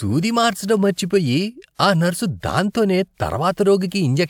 సూది మార్చడం మర్చిపోయి ఆ నర్సు దాంతోనే తర్వాత రోగికి ఇంజెక్షన్